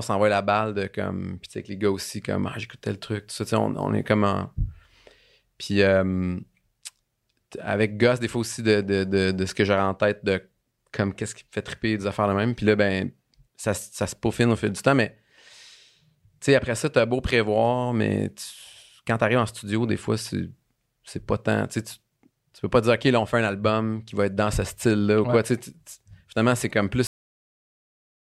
s'envoie la balle de comme, puis avec les gars aussi, comme, ah, j'écoute tel truc, tout ça, on, est comme Puis avec Goss, des fois aussi de, ce que j'aurais en tête, de comme qu'est-ce qui me fait triper, des affaires de même. Puis là, ben, ça, ça se peaufine au fil du temps, mais tu sais, après ça, t'as beau prévoir, mais tu, quand t'arrives en studio, des fois, c'est pas tant. Tu, tu peux pas dire, OK, là, on fait un album qui va être dans ce style-là ou quoi. finalement, c'est comme plus, c'est.